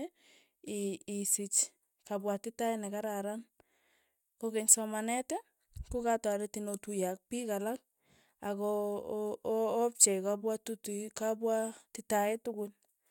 i- isich kapwatitaet ne kararan, kokeny somanet ko kataretin otuye ak piik alak ako o- o- opchei kapwatuti kapwatitae tukul.